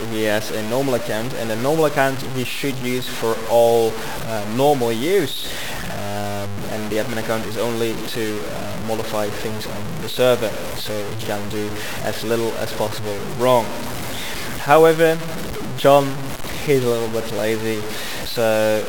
he has a normal account, and a normal account he should use for all uh, normal use. Um, and the admin account is only to uh, modify things on the server, so he can do as little as possible wrong. However, John, he's a little bit lazy, so